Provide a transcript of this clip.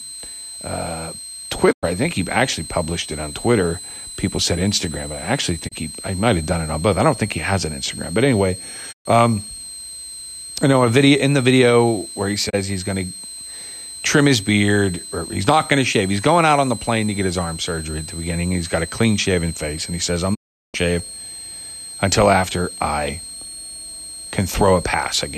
uh, Twitter. I think he actually published it on Twitter. People said Instagram, but I actually think he I might have done it on both. I don't think he has an Instagram, but anyway, um, know, a video in the video where he says he's going to trim his beard or he's not going to shave. He's going out on the plane to get his arm surgery at the beginning. He's got a clean shaven face and he says, I'm shave until after I can throw a pass